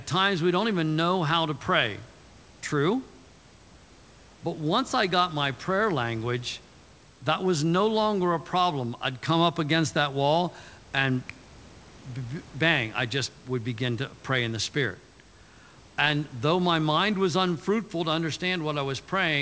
times we don't even know how to pray. True. But once I got my prayer language, that was no longer a problem. I'd come up against that wall and bang, I just would begin to pray in the Spirit. And though my mind was unfruitful to understand what I was praying,